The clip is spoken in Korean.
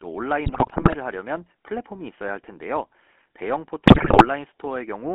또 온라인으로 판매를 하려면 플랫폼이 있어야 할 텐데요. 대형 포털의 온라인 스토어의 경우